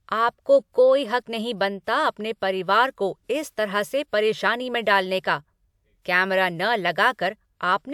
आपको कोई हक नहीं बनता अपने परिवार को इस तरह से परेशानी में डालने का। कैमरा न लगा कर आपने